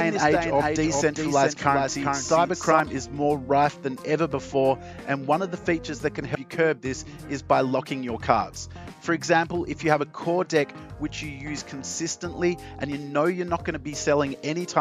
this day and age of decentralized currency, cybercrime is more rife than ever before, and one of the features that can help you curb this is by locking your cards. For example, if you have a core deck which you use consistently and you know you're not going to be selling anytime